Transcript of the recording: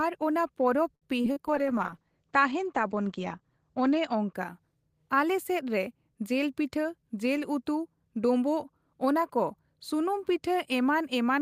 ᱟᱨ ᱚᱱᱟ ᱯᱚᱨᱚᱵ ᱯᱤᱦᱟᱹ ᱠᱚᱨᱮ ᱢᱟ ᱛᱟᱦᱮᱱ ᱛᱟᱵᱚᱱ ᱜᱮᱭᱟ, ᱚᱱᱮ ᱚᱝᱠᱟ᱾ ᱟᱞᱮ ᱥᱮᱫ ᱨᱮ ᱡᱤᱞ ᱯᱤᱴᱷᱟᱹ, ᱡᱤᱞ ᱩᱛᱩ, ᱰᱳᱷᱵᱳᱜ ᱚᱱᱟ ᱠᱚ ᱥᱩᱱᱩᱢ ᱯᱤᱴᱷᱟᱹ ᱮᱢᱟᱱᱼᱮᱢᱟᱱ